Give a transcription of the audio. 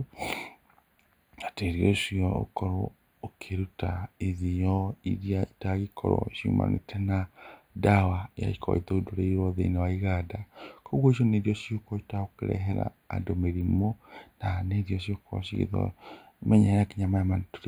na tĩri ũcio ũkorwo ũkĩruta irio iria itangĩkorwo ciumanĩte na ndawa ĩria ĩkoragwo ĩthundũrĩirwo thĩiniĩ wa ĩganda. Koguo icio nĩ irio citangihota gũkĩrehera andũ mĩrimũ na nĩ irio cigũkorwo cikĩmenyerera nginya marĩa